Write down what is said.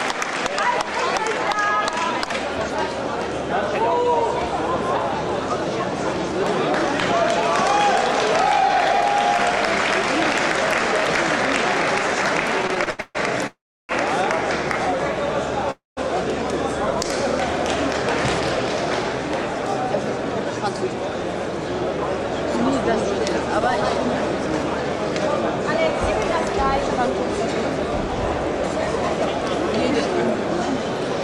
Aber ich. Alex, ich will das gleich.